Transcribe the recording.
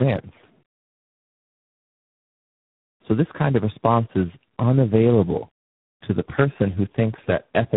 commands. So, this kind of response is unavailable to the person who thinks that ethics